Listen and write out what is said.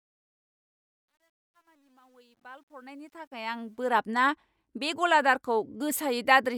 गाहाय थाखोनि आरो खामानि मावै बाल्ब हरनायनि थाखाय आं बोराबना बे गलादारखौ गोसायै दाद्रि